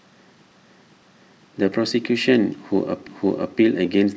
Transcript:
the prosecution who appealed against